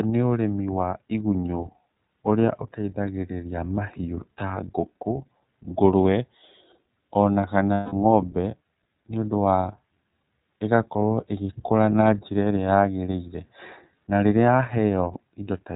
nĩ ũrĩmi wa igunyũ ũrĩa ũteithagĩrĩria mahiũ ta ngũkũ, ngũrwe o na kana ng'ombe, nĩ ũndũ wa, ĩgakorwo ĩgĩkũra na njĩra ĩrĩa yagĩrĩire na rĩrĩa yaheo indo ta